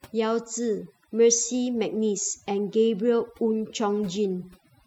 Yao Zi Mercy Mcneice and Gabriel Oon Chong Jin